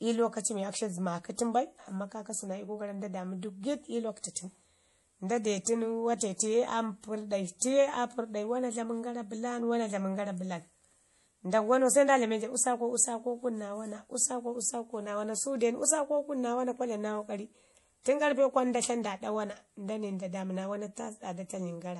ii lokaci mii maku tən bai amman kaakasku naa iko gara nda damu du giɗ ii lakutu tən. Nda de tənu wate tiye aa parrɗai tiye aa parrɗai, wana dlamən gara bəlan wana dlamən gara bəlan. Ndak wanau se nda dlame ja usaako usaako kun naa wana usaako usaako naa wana soden usaakon kun naa wana kwa dlamu naa ƙoƙari. Tən ƙarpe kwan nda tle nda ɗa mana nda nai nda damu naa wana tas ɗa da tlanun gara.